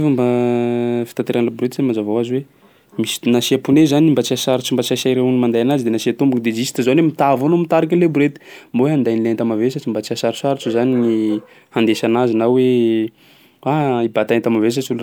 hoe fomba fitaterana borety zany mazava hoazy hoe misy nasià pneu zany mba tsy hahasarotsy mba tsy hahasahira olo manday anazy de nasià tombony de juste zao ne mitaha avao anao mitarika an'ilay borety hoe mbô handay an'lay enta-mavesatry mba tsy hahasarosarotsy zany ny handesana azy na hoe: ah! hibata enta-mavesatsy olo